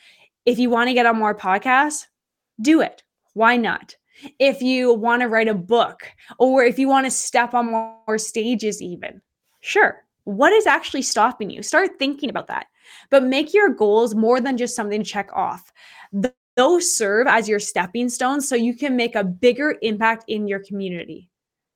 If you want to get on more podcasts, do it. Why not? If you want to write a book or if you want to step on more stages, even, sure. What is actually stopping you? Start thinking about that. But make your goals more than just something to check off. Those serve as your stepping stones so you can make a bigger impact in your community.